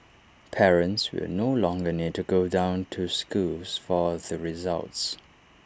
parents will no longer need to go down to schools for the results